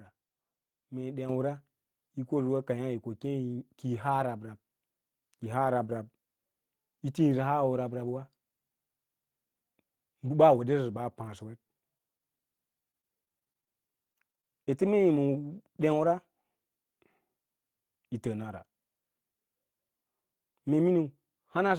ra mee ɗéura yī kosə wai keẽyá yí kum kiyi haa rab wai keẽyá yi kem kiyi haa rab rab yi haa rab rab yi tíísə haawo rab rabwa bə ɓaa wedəsə ba aa pa’a’ suwet ete mee yi ma déura yi təə nara mee mīniu hanasə